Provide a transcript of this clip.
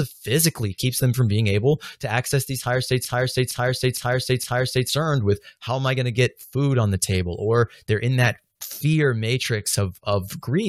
physically keeps them from being able to access these higher states concerned with how am I going to get food on the table or they're in that fear matrix of of greed